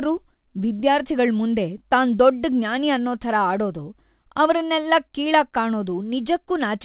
ವಿದ್ಯಾರ್ಥಿಗಳ್‌ ಮುಂದೆ ತಾನ್‌ ದೊಡ್ಡ್‌ ಜ್ಞಾನಿ ಅನ್ನೋ ಥರ ಆಡೋದು, ಅವ್ರನ್ನೆಲ್ಲ ಕೀಳಾಗ್ ಕಾಣೋದು ನಿಜಕ್ಕೂ